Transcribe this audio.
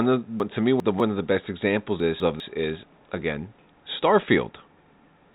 of the to me one of the best examples of this is again Starfield.